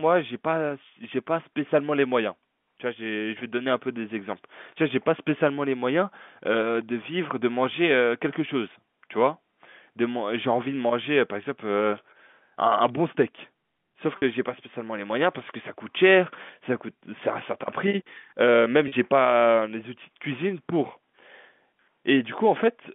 moi, j'ai pas, j'ai pas spécialement les moyens. Tu vois, j'ai- je vais te donner un peu des exemples. Tu vois, j'ai pas spécialement les moyens euh, de vivre, de manger euh, quelque chose. Tu vois? de man- j'ai envie de manger, euh, par exemple, euh, un, un bon steak. Sauf que j'ai pas spécialement les moyens parce que ça coûte cher, ça coûte, c'est un certain prix. Euh, même j'ai pas les outils de cuisine pour. Et du coup, en fait,